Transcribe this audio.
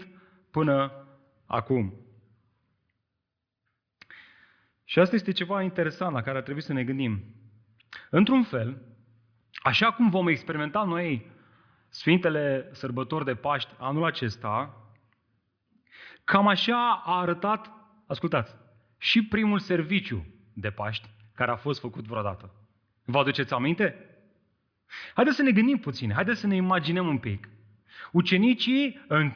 până acum. Și asta este ceva interesant la care ar trebui să ne gândim. Într-un fel, Așa cum vom experimenta noi Sfintele Sărbători de Paști anul acesta, cam așa a arătat, ascultați, și primul serviciu de Paști care a fost făcut vreodată. Vă aduceți aminte? Haideți să ne gândim puțin, haideți să ne imaginăm un pic. Ucenicii